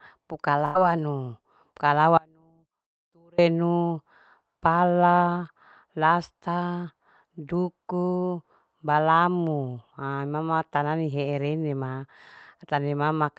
puka lawanu, puka lwanu. turenu pala. lasta, duku balamo haimama ta nani he'erene ma utane mama